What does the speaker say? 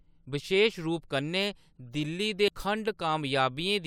बशेश रूप कन्नै दिल्ली दे अखंड कामयाबियें